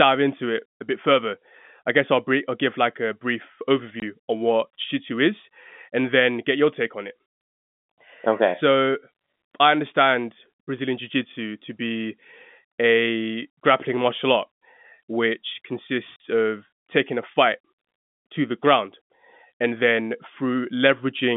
dive into it a bit further, I guess I'll, br- I'll give like a brief overview on what Jiu Jitsu is and then get your take on it. Okay. So I understand Brazilian Jiu Jitsu to be a grappling martial art which consists of taking a fight to the ground. And then through leveraging